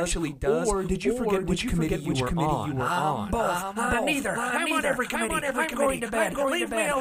actually does, or did you forget which committee you were on? Um, both. Uh, neither. I'm on every committee. I'm going to bed.